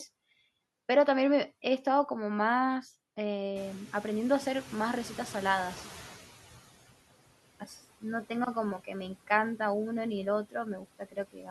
pero también me- he estado como más eh, aprendiendo a hacer más recetas saladas. As- no tengo como que me encanta uno ni el otro, me gusta creo que